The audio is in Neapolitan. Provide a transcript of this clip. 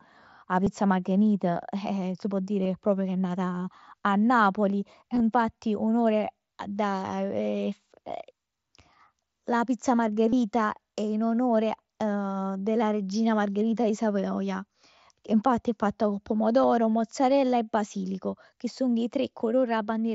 'a pizza margherita si può dire che è proprio nata a Napoli e infatti onore da. La pizza margherita è in onore della regina Margherita di Savoia. Infatti è fatta con pomodoro, mozzarella e basilico, che song 'e tre colori della bandiera